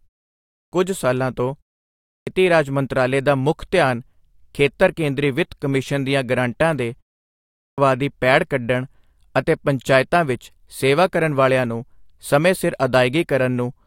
ਕੁਝ ਸਾਲਾਂ ਤੋਂ ਪੰਚਾਇਤੀ ਰਾਜ ਮੰਤਰਾਲੇ ਦਾ ਮੁੱਖ ਧਿਆਨ ਖੇਤਰ ਕੇਂਦਰੀ ਵਿੱਤ ਕਮਿਸ਼ਨ ਦੀਆਂ ਗਰਾਂਟਾਂ ਦੇ ਪ੍ਰਵਾਹ ਦੀ ਪੈੜ ਕੱਢਣ ਅਤੇ ਪੰਚਾਇਤਾਂ ਵਿੱਚ ਸੇਵਾ ਕਰਨ ਵਾਲਿਆਂ ਨੂੰ ਸਮੇਂ ਸਿਰ ਅਦਾਇਗੀ ਕਰਨ ਨੂੰ